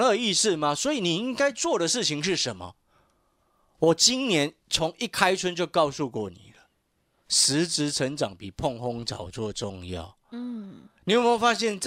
那个意思吗？所以你应该做的事情是什么？我今年从一开春就告诉过你了，实值成长比碰轰炒作重要。嗯，你有没有发现，